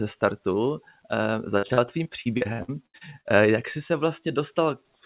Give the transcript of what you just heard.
ze startu Eh, začal tvým příběhem, eh, jak jsi se vlastně dostal k